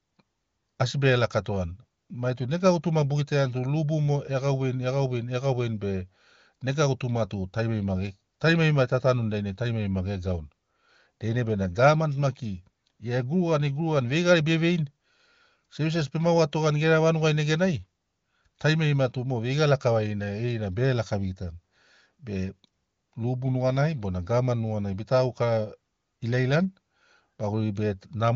asi bege laka togani mai tu nega gutuma bo gitaiani tu lubu mo e gauveini e gauveini e gauveini be nega gutuma tu tarimarima ge tarimarima ta tanuni dainai tarimarima ge gauni dainai benamo gavamani maki gia e gurugani e gurugani veigari be veini sevises bema watogani gera vanugai neganai tarimarima tu mo veiga lakavarina gerina bege laka vegitani be lubu nuganai bona gavamani nuganai bita gaukara ilailani maguri bege namoni.